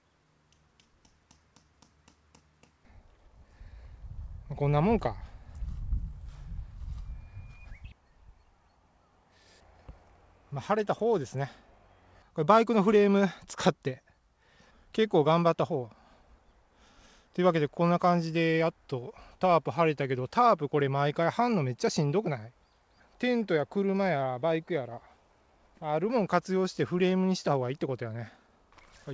こんなもんか。まあ、晴れた方ですね。これバイクのフレーム使って結構頑張った方というわけでこんな感じでやっとタープ張れたけどタープこれ毎回貼んのめっちゃしんどくないテントや車やバイクやらあるもん活用してフレームにした方がいいってことやねは